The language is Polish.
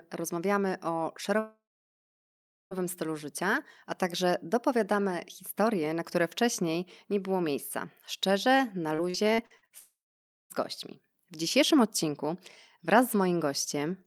rozmawiamy o szeroko zdrowym stylu życia, a także dopowiadamy historie, na które wcześniej nie było miejsca. Szczerze, na luzie, gośćmi. W dzisiejszym odcinku wraz z moim gościem,